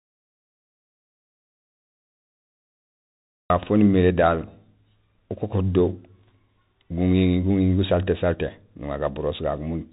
waaf waan umiré daal ukokoot do guŋiŋi, guŋiŋi gusalté salté, nuŋa gaburoos gagu miin